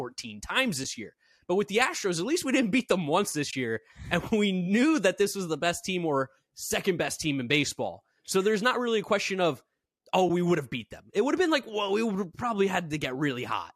14 times this year. But with the Astros, at least we didn't beat them once this year. And we knew that this was the best team or second best team in baseball. So there's not really a question of, oh, we would have beat them. It would have been like, well, we would have probably had to get really hot.